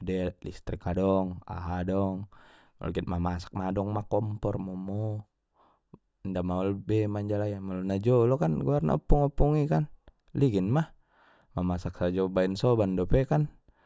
sude listrik adong aha adong molo get mamasak ma adong ma kompor momo inda maol be manjalaina molo na jolo kan goarna oppung-oppung i kan ligin ma mamasak sajo baen soban dope kan